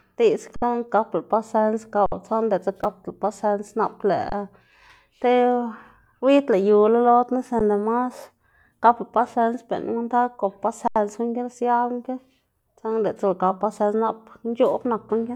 diꞌdz gaplá pasens gapla, saꞌnda diꞌltsa gapdlá pasens nap lëꞌ ti ruid lëꞌ yula lo knu sinda mas gaplá pasens biꞌnn wantar gop pasens guꞌn ki siala guꞌn ki, saꞌnda diꞌltsa lëꞌlá gapda pasens nap nc̲h̲oꞌb nak guꞌn ki.